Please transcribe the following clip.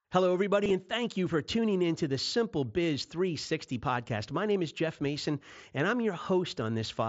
Hello, everybody, and thank you for tuning in to the Simple Biz 360 podcast. My name is Jeff Mason, and I'm your host on this five